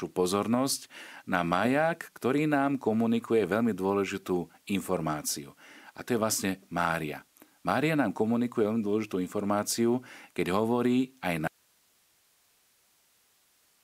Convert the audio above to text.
pozornosť na maják, ktorý nám komunikuje veľmi dôležitú informáciu. A to je vlastne Mária. Mária nám komunikuje veľmi dôležitú informáciu, keď hovorí aj nám,